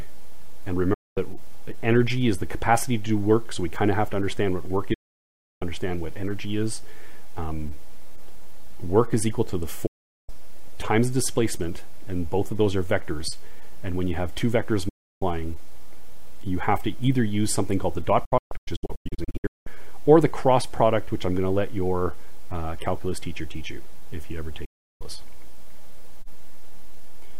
and remember that energy is the capacity to do work, so we kind of have to understand what work understand what energy is. Um, work is equal to the force times displacement, and both of those are vectors. And when you have two vectors multiplying, you have to either use something called the dot product, which is what we're using here, or the cross product, which I'm going to let your uh, calculus teacher teach you if you ever take calculus.